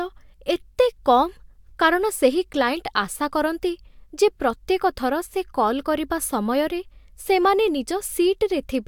ଏତେ କମ୍ କାରଣ ସେହି କ୍ଲାଏଣ୍ଟ ଆଶା କରନ୍ତି ଯେ ପ୍ରତ୍ୟେକ ଥର ସେ କଲ୍ କରିବା ସମୟରେ ସେମାନେ ନିଜ ସିଟ୍‌ରେ ଥିବେ